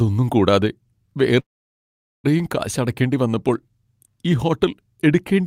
അതൊന്നും കൂടാതെ വേറെയും കാശ് അടക്കേണ്ടി വന്നപ്പോൾ ഈ ഹോട്ടൽ